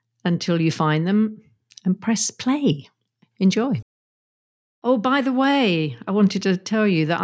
until you find them and press play. Enjoy. Oh, by the way, I wanted to tell you that